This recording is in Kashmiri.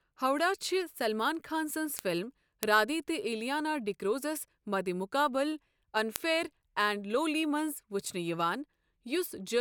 ہوڈا چھِ سلمان خان سنٛز فلم رادھے تہٕ الیانا ڈی کروزَس مدِمقابل انفیئر اینڈ لولی منٛز وُچھنہٕ یِوان یُس